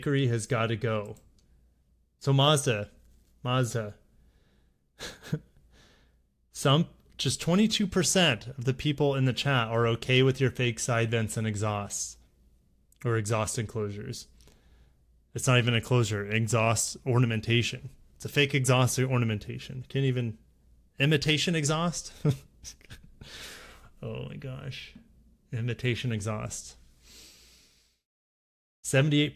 fakery has got to go. So Mazda, Mazda. Some just 22% of the people in the chat are okay with your fake side vents and exhausts or exhaust enclosures. It's not even a closure. Exhaust ornamentation. It's a fake exhaust ornamentation. Can't even imitation exhaust. oh my gosh, imitation exhaust. 78%